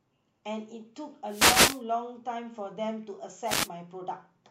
and it look a long long time for them to accept my product